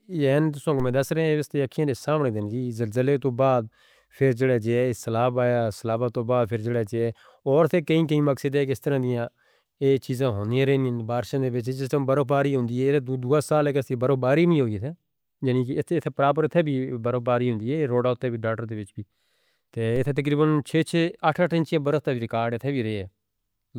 ہیں، تسان کو میں دست رہے ہیں، اس تے ایکین اس سامنے دے دیں۔ زلزلے تو بعد پھر جو ہے اسلاب آیا، اسلاب تو بعد پھر جو ہے۔ اور تے کہیں کہیں مقصد ہے کہ اس طرح دیا، یہ چیزیں ہونی رہیں، بارشیں دے وچ جس طرح بروباری ہوندی ہے، دو سال ہے کہ بروباری نہیں ہوئی تھی۔ یہاں کہ اتھے پراپر اتھے بھی بروباری ہوندی ہے، روڈ آؤتے بھی ڈاٹر دے وچ بھی۔ اتھے تقریباً چھ چھ آٹھ آٹھ انچ برسات دے بھی ریکارڈ اتھے بھی رہے ہیں۔